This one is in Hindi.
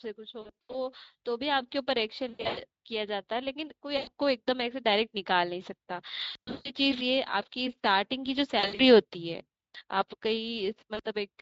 कुछ हो तो तो भी आपके ऊपर एक्शन लिया किया जाता है लेकिन कोई आपको एकदम ऐसे डायरेक्ट निकाल नहीं सकता दूसरी चीज ये आपकी स्टार्टिंग की जो सैलरी होती है आप कहीं इस- मतलब एक